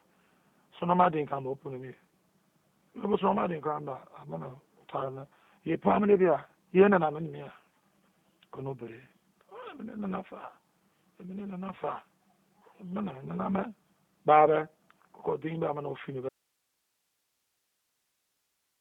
sono-man dein ka mo prere me sono-man dein kere ma ba amene e tare me ye pai mene ba ye enana mene ke o bo re oh mene nana fa emene enana me ba be koko dein amene ufini me